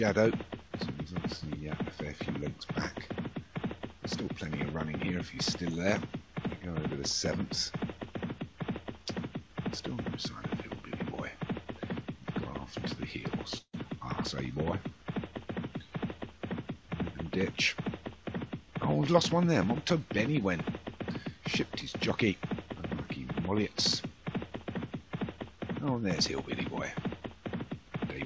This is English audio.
shadow. So he's obviously uh, a fair few lengths back. There's still plenty of running here if he's still there. go over the seventh. Still no sign of Hillbilly Boy. Go off into the hills. Ah, say, Boy ditch we've lost one there. Monto Benny went. Shipped his jockey. Unlucky Mollets. Oh, and there's Hillbilly Boy.